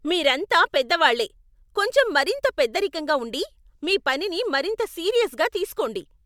మీరంతా పెద్దవాళ్లే! కొంచెం మరింత పెద్దరికంగా ఉండి, మీ పనిని మరింత సీరియస్గా తీసుకోండి.